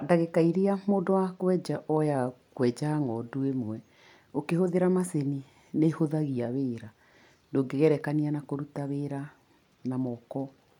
ndagĩka irĩa mũndũ wa kwenja oyaga kwenja ngondu ĩmwe, ũkĩhũthĩra macini, nĩ ĩhũthagia wĩra, ndũngĩgerekania na kũruta wĩra na moko